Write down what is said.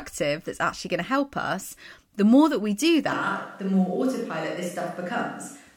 constructive, that's actually going to help us. The more that we do that, the more autopilot this stuff becomes.